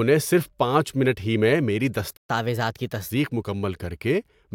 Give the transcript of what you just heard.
نے صرف پانچ منٹ ہی میں میری دستاویزات کی تصدیق مکمل کر کے